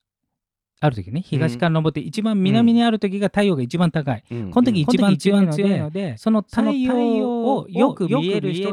ある時ね東から登って一番南にある時が太陽が一番高い、うん、この時一番強いのでその太陽をよく見える人